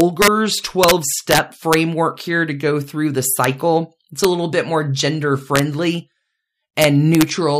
Vogler's 12 step framework here to go through the cycle. It's a little bit more gender friendly and neutral